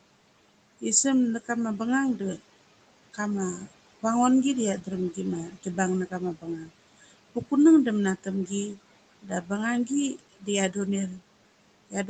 isem nge kama bangng da kama vengichi da chadriam kima kibang na kama bang. Pa kung da menatamgi da bangang da chadonel,